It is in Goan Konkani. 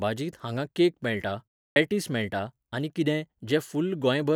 बाबाजींत हांगा केक मेळटा, पॅटिस मेळटा आनी कितें, जें फुल्ल गोंयभर